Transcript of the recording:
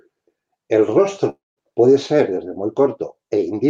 El rostro puede ser desde muy corto e